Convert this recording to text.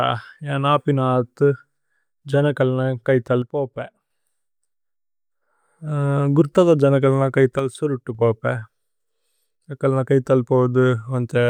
ഏന് അപിനത് ജനകല്ന। കൈതല് പ്ōപ്ē ഗുര്ത തോ ജനകല്ന। കൈതല് സുരുതു പ്ōപ്ē അകല്ന കൈതല് പ്ōദു വന്ത്ē।